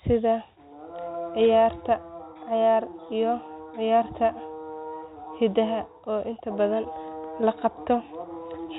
sida ciyaarta cayaar iyo ciyaarta hidaha oo inta badan la qabto